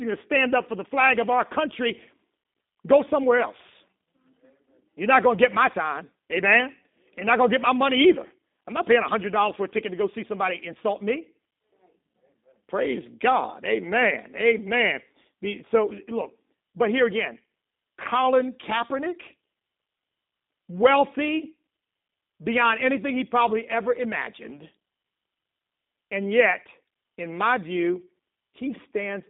to stand up for the flag of our country, go somewhere else. You're not going to get my time. Amen? And not going to get my money either. I'm not paying $100 for a ticket to go see somebody insult me. Praise God. Amen. Amen. The, so, look, but here again, Colin Kaepernick, wealthy, beyond anything he probably ever imagined. And yet, in my view, he stands